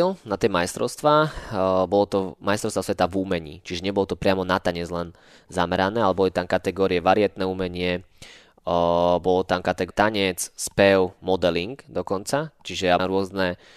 na tie majstrovstvá, eh, bolo to majstrovstvá sveta v umení, čiže nebolo to priamo na tanec len zamerané, ale boli tam kategórie varietné umenie, eh, bolo tam kategória tanec, spev, modeling dokonca, čiže tam rôzne